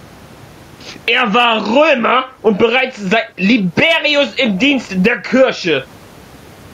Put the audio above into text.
Er war Römer und bereits seit Liberius im Dienst der Kirche.